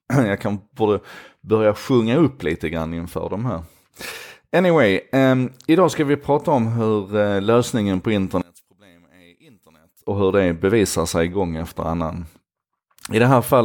jag kan borde börja sjunga upp lite grann inför de här. Anyway, um, idag ska vi prata om hur uh, lösningen på internets problem är internet och hur det bevisar sig gång efter annan. I det här fallet